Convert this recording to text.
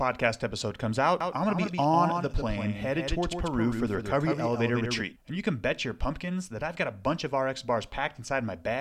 podcast episode comes out, I'm going to be on the plane headed towards Peru for the Recovery Elevator Retreat. And you can bet your pumpkins that I've got a bunch of RX bars packed inside my bag